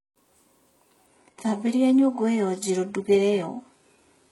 Thambĩria nyũngũĩyo njirũndũgĩre yo